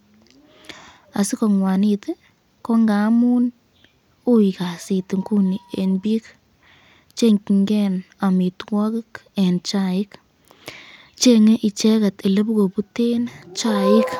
asikongwanit ko ngamun ui kasit inguni eng bik, chengyin ken amitwokik eng chaik ,chenge icheket elebokobuten chaik